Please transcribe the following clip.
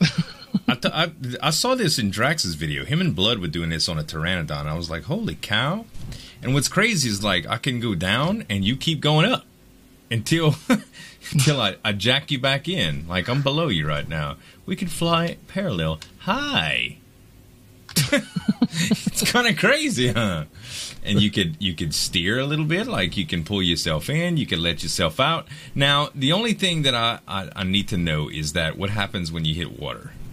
I, I, I saw this in Draax's video. Him and Blood were doing this on a pteranodon. I was like, holy cow. And what's crazy is like I can go down and you keep going up until until I, I jack you back in. Like I'm below you right now. We could fly parallel. Hi. it's kind of crazy, huh? And you could you could steer a little bit, like you can pull yourself in, you can let yourself out. Now, the only thing that I, I, I need to know is that what happens when you hit water?